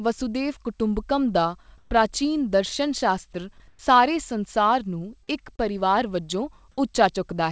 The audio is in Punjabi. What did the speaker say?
ਵਾਸੂਧੈਵ ਕੁਟੰਬਕਮ ਦਾ ਪ੍ਰਾਚੀਨ ਦਰਸ਼ਨ ਸ਼ਾਸਤਰ ਸਾਰੇ ਸੰਸਾਰ ਨੂੰ ਇਕ ਪਰਿਵਾਰ ਵਜੋਂ ਉੱਚਾ ਚੁੱਕਦਾ